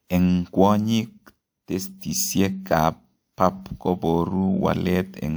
Eng' kwonyik testisiek ab pap koboruu waleet eng